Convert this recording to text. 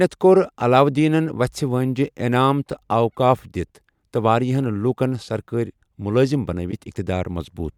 کوٚر علاؤالدینن وَژھِ وٲنٛجہِ انعام تہٕ اوقاف دِتھ تہٕ واریاہن لوکن سرکٲرۍ مُلٲزِم بنٲوِتھ اِقتِدار مضبوط